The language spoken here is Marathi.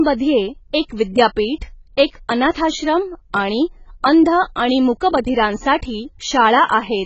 एक विद्यापीठ, एक अनाथाश्रम आणि अंध आणि मूकबधिरांसाठी शाळा आहेत.